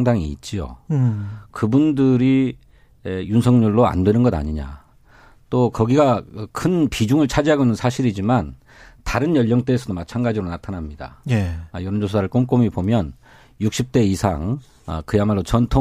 상당히 있지요. 음. 그분들이 윤석열로 안 되는 것 아니냐. 또 거기가 큰 비중을 차지하고 있는 사실이지만 다른 연령대에서도 마찬가지로 나타납니다. 예. 아, 여론조사를 꼼꼼히 보면 60대 이상 아, 그야말로